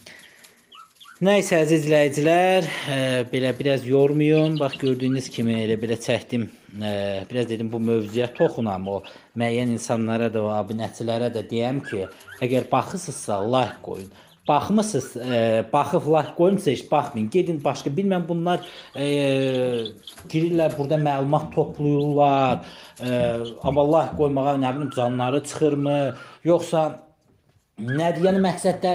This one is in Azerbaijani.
Nəysə əziz izləyicilər, ə, e, belə biraz yormuyum. Bax gördüyünüz kimi elə belə çəkdim. Ə, e, biraz dedim bu mövzuya toxunam. O müəyyən insanlara da, o abunəçilərə də deyəm ki, əgər baxırsınızsa like qoyun baxmısınız, e, baxıb like qoymusunuz, baxmayın. Gedin başqa bilmən bunlar e, girirlər burada məlumat toplayırlar. E, amma like qoymağa nə bilim canları çıxırmı, yoxsa Nə deyən yəni məqsədlərini